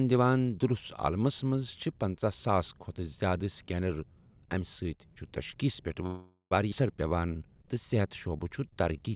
دِوان دُرُس عالمَس مَنٛز چھِ پٕنژٕہساس کھوتہٕ زیٛادٕ سیکینَر اَمہِ سٟتؠ چھُ تَشخیٖص پؠٹھ واریاہ اَثر پؠوان تہٕ صَحت شُعبہٕ چھُ تَرقی